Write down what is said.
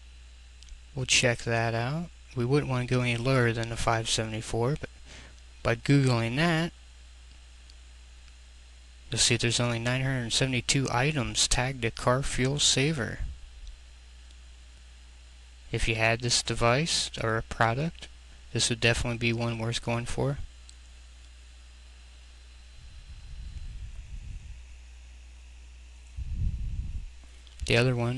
we'll check that out. We wouldn't want to go any lower than the 574, but by Googling that, you'll see there's only 972 items tagged to Car Fuel Saver. If you had this device or a product, this would definitely be one worth going for. The other one,